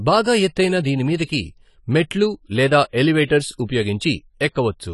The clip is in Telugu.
బాగా ఎతైన దీని మీదకి మెట్లు లేదా ఎవిలేటర్స్ ఉపయోగించి ఎక్కవచ్చు.